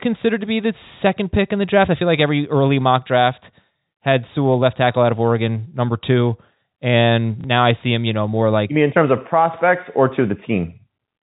considered to be the second pick in the draft. I feel like every early mock draft had Sewell left tackle out of Oregon, number two. And now I see him, you know, more like. You mean in terms of prospects or to the team?